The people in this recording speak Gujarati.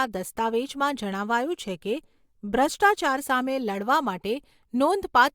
દસ્તાવેજમાં જણાવાયું છે કે ભ્રષ્ટાચાર સામે લડવા માટે નોંધપાત્ર